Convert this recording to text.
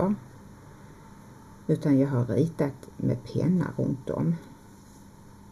utan jag har ritat med penna runt om.